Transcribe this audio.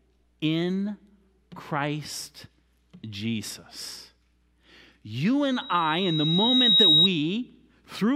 in Christ Jesus. You and I, in the moment that we through